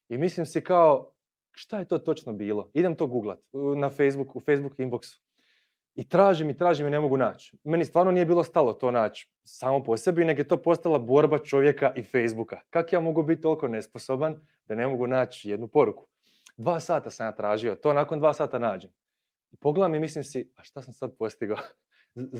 I mislim si kao, šta je to točno bilo? Idem to googlat na Facebook, u Facebook inboxu. I tražim i tražim i ne mogu naći. Meni stvarno nije bilo stalo to naći samo po sebi, nego je to postala borba čovjeka i Facebooka. Kak ja mogu biti toliko nesposoban da ne mogu naći jednu poruku? Dva sata sam ja tražio, to nakon dva sata nađem. I pogledam i mislim si, a šta sam sad postigao? Zašto